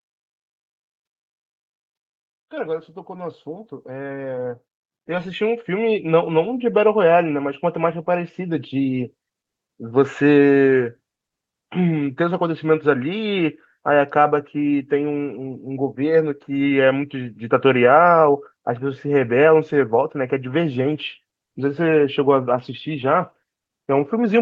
Cara, agora você tocou no assunto. é, Eu assisti um filme, não, não de Battle Royale, né? Mas com uma temática parecida, de você hum, ter os acontecimentos ali, aí acaba que tem um, um, um governo que é muito ditatorial, as pessoas se rebelam, se revoltam, né? Que é Divergente. Não sei se você chegou a assistir já. É um filmezinho